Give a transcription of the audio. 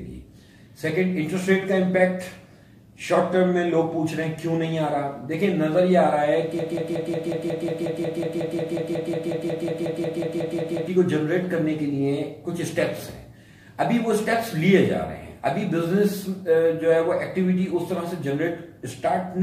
second interest rate का impact short term में लोग पूछ रहे हैं क्यों नहीं आ रहा देखिए नजर ये आ रहा है कि को जनरेट करने के लिए कुछ स्टेप्स हैं अभी वो स्टेप्स लिए जा रहे हैं अभी बिजनेस जो है वो एक्टिविटी उस तरह से जनरेट स्टार्ट